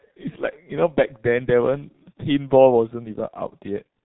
is like you know back then there weren't paintball wasn't even out yet